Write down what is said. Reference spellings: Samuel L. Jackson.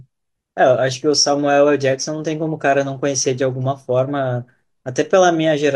É, eu acho que o Samuel L. Jackson não tem como o cara não conhecer de alguma forma, até pela minha